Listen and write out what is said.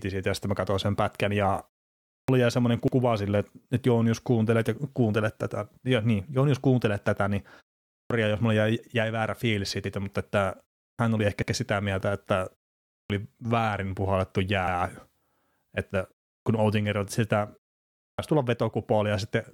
siitä ja sitten mä katsoin sen pätkän ja mulle jäi semmoinen kuva sille, että Jouni jos kuuntelet ja kuuntelet tätä, ja niin, Jouni jos kuuntelet tätä, niin korjaa, jos mulla jäi, jäi väärä fiilis siitä, mutta että hän oli ehkä sitä mieltä, että oli väärin puhallettu jäähy. Että kun Outinger oli sitä, taisi tulla vetokupoli ja sitten